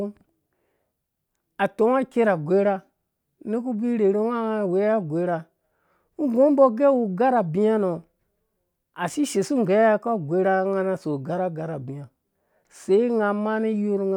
going atɔnga ikerh agorha neku vi rherhu ngɔ nga aweya ubin a gooha ngo gu mbo gɛ awu ugar abia noɔ asi seisu ngge ku agorha na so agar h garha abia sei nga mani iyorh nga